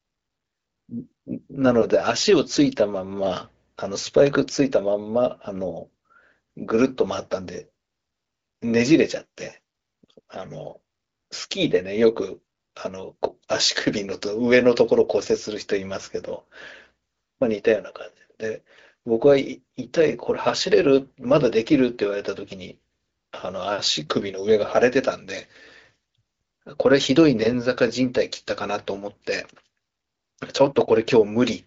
なので、足をついたまんま、あの、スパイクついたまんま、あの、ぐるっと回ったんで、ねじれちゃって、あの、スキーでね、よく、あの、こ足首のと上のところ骨折する人いますけど、まあ似たような感じで、僕はい痛い、これ走れるまだできるって言われた時に、あの、足首の上が腫れてたんで、これひどい捻挫か靭帯切ったかなと思って、ちょっとこれ今日無理って